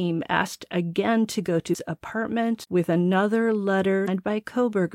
team asked again to go to apartment with another letter signed by Kohberger